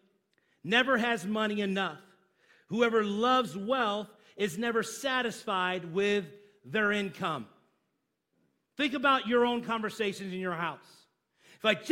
never has money enough. Whoever loves wealth is never satisfied with their income. Think about your own conversations in your house. If I